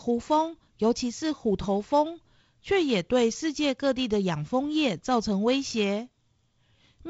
胡蜂，尤其是虎头蜂，却也对世界各地的养蜂业造成威胁。